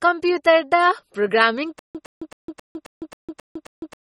ꯀꯝꯄ꯭ꯌꯨꯇꯔꯗ programming